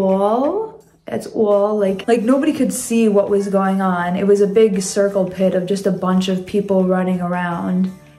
all it's all like like nobody could see what was going on it was a big circle pit of just a bunch of people running around